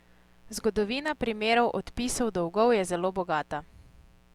Zgodovina primerov odpisov dolgov je zelo bogata.